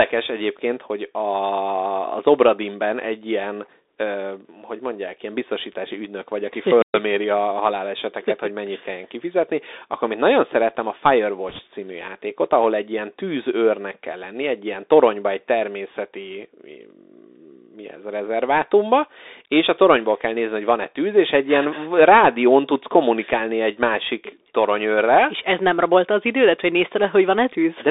Érdekes egyébként, hogy a, az Obradinben egy ilyen ö, hogy mondják, ilyen biztosítási ügynök vagy, aki fölméri a haláleseteket, hogy mennyit kelljen kifizetni, akkor amit nagyon szerettem a Firewatch című játékot, ahol egy ilyen tűzőrnek kell lenni, egy ilyen toronyba, egy természeti mi ez, rezervátumba, és a toronyból kell nézni, hogy van-e tűz, és egy ilyen rádión tudsz kommunikálni egy másik toronyőrre. És ez nem rabolta az idődet, hogy nézted el, hogy van-e tűz? De